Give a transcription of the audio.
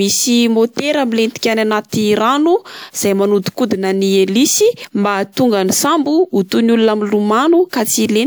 misy motera miletika any anaty rano izay manodikodina ny elisy mba ahatonga ny sambo ho toy ny olona milomany ka tsy